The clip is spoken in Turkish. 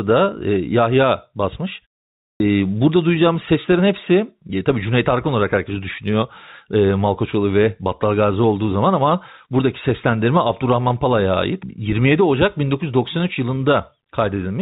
da e, Yahya basmış. burada duyacağımız seslerin hepsi e, tabii Cüneyt Arkın olarak herkes düşünüyor e, Malkoçoğlu ve Battal Gazi olduğu zaman ama buradaki seslendirme Abdurrahman Pala'ya ait. 27 Ocak 1993 yılında kaydedilmiş.